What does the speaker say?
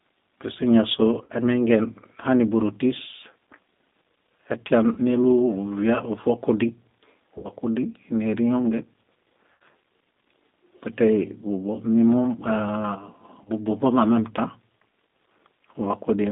Paske ñásoo emeingen hane bórotis etian néluṗ via- vokudĩ, vokudĩ nérionge. Betey bubo mimom ee- búbombo ãmemtã. Vokudĩ